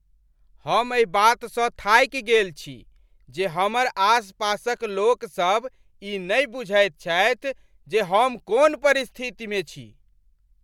हम एहि बातसँ थाकि गेल छी जे हमर आसपासक लोकसभ ई नहि बुझैत छथि जे हम कोन परिस्थितिमे छी।